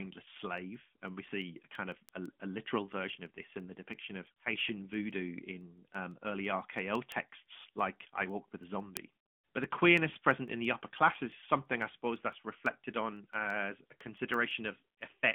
mindless slave. And we see a kind of a, a literal version of this in the depiction of Haitian voodoo in um, early RKO texts, like I Walked with a Zombie. But the queerness present in the upper classes is something I suppose that's reflected on as a consideration of affect.